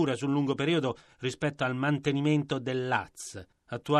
sul lungo periodo rispetto al mantenimento dell'AZ,